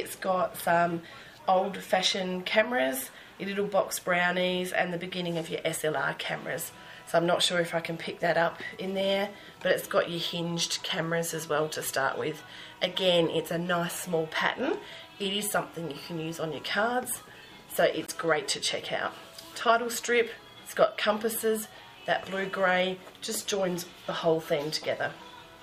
got some old-fashioned cameras, your little box brownies, and the beginning of your SLR cameras. So I'm not sure if I can pick that up in there, but it's got your hinged cameras as well to start with. Again, it's a nice small pattern. It is something you can use on your cards, so it's great to check out. Title strip, it's got compasses, that blue grey just joins the whole thing together.